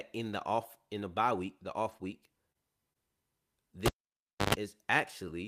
in the off in the bye week, the off week, this is actually